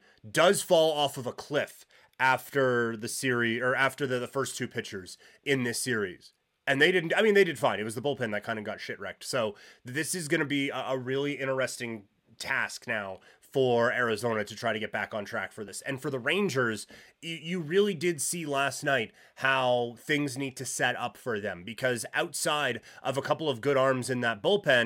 does fall off of a cliff after the series or after the, the first two pitchers in this series. And they didn't, I mean, they did fine. It was the bullpen that kind of got shit wrecked. So this is going to be a, a really interesting task now for Arizona to try to get back on track for this. And for the Rangers, you, you, really did see last night how things need to set up for them because outside of a couple of good arms in that bullpen,